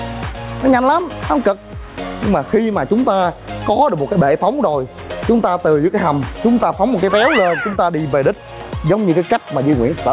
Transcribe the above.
nó nhanh lắm nó không cực nhưng mà khi mà chúng ta có được một cái bệ phóng rồi chúng ta từ dưới cái hầm chúng ta phóng một cái véo lên chúng ta đi về đích giống như cái cách mà Duy Nguyễn sở